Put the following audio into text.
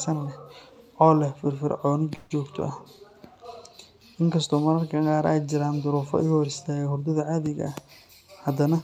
leh, oo leh firfircooni joogto ah. Inkastoo mararka qaar ay jiraan duruufo iga hor istaaga hurdada caadiga ah, haddana